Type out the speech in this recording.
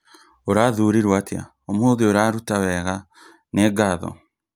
Ũrathurirwo atĩa ũmũthĩ ũraruta wega nĩ ngatho.